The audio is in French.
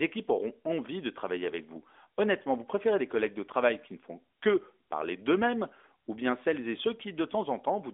équipes auront envie de travailler avec vous. Honnêtement, vous préférez des collègues de travail qui ne font que parler d'eux-mêmes, ou bien celles et ceux qui, de temps en temps, vous